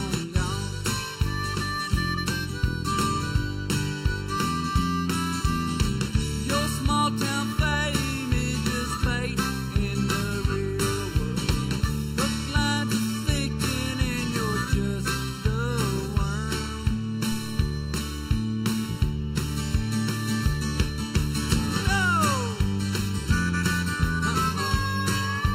small town fame is just fate.